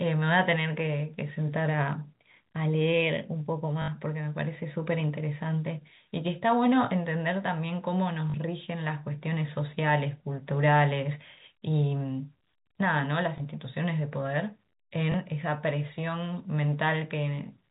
Eh, me voy a tener que, que sentar a, a leer un poco más porque me parece súper interesante y que está bueno entender también cómo nos rigen las cuestiones sociales, culturales y mm, nada, ¿no? Las instituciones de poder en esa presión mental que,